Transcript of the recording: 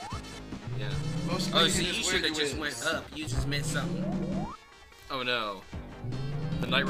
Yeah. Most oh, so you should have just went up. You just missed something. Oh no. The Knight